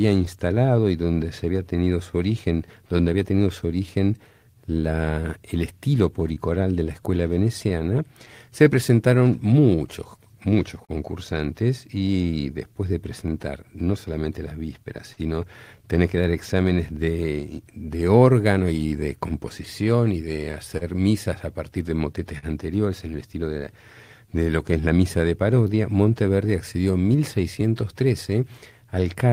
instalado y donde se había tenido su origen, donde había tenido su origen la, el estilo poricoral de la escuela veneciana, se presentaron muchos muchos concursantes y después de presentar no solamente las vísperas, sino tener que dar exámenes de, de, órgano y de composición y de hacer misas a partir de motetes anteriores en el estilo de, de lo que es la misa de parodia, Monteverde accedió en 1613 al